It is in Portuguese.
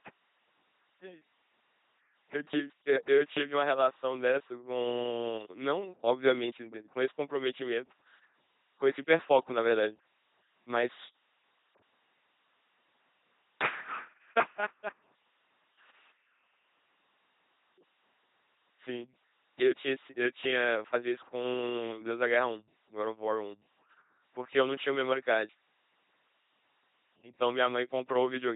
Eu tive, eu eu tive uma relação dessa com, não, obviamente, de- com esse comprometimento, com esse hiperfoco, na verdade, mas Sim. Eu tinha, esse- eu tinha, eu fazia isso com Deus da Guerra um God of War 1, porque eu não tinha o memory card. Então minha mãe comprou o videogame,